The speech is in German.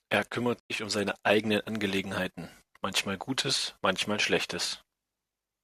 Er kümmert sich um seine eigenen Angelegenheiten, manchmal Gutes, manchmal Schlechtes.